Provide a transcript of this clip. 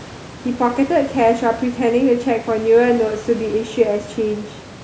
he pocketed cash while pretending to check for newer notes to be issued as change